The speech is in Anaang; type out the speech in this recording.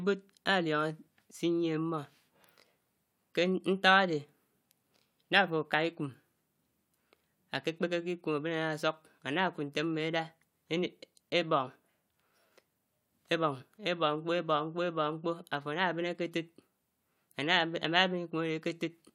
Ébòd aliònò si niè ámmò kè ntàk ádè nà àfò ákà Ikum, akékpèkè ikum ábèn àdà ásòk ádá ákud ntè ámmò édà énék ebóng, ébòng ébòng, ébòng mkpó ébòng mkpón ébòng mkpón áfò áná ábén áké tód, áná, ámà bèn ikum ádè ákètòd